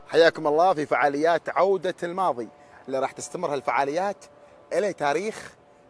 حياكم الله في فعاليات عودة الماضي اللي راح تستمر هالفعاليات إلى تاريخ